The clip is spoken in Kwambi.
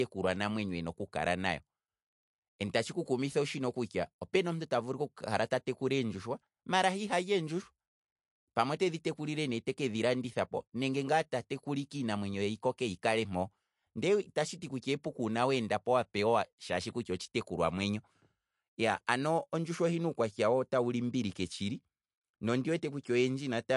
namwenyo yena oku kala nayo, tatshi ku kumitha ooshino kutya, opena omuntu ta vulu okukala ta tekula eendjushwa, maala he ihali eendjushwa, pamwe otedhi tekulile ne tekedhi landithapo nenge ngaa ta tekulaike iinamwenyo ye yi kokeyi kale mpoo, nde ita tshiti kutya epuko uuna weendapo wa pewa shaashi kutya otshi tekulwa mwenyo, ano ondjushwa ohina uukwatya tawu limbilike tshili, nondi wete kutya oyendji